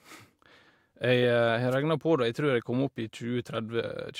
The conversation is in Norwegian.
Jeg har regna på det, og jeg trur jeg kom opp i tjue tredve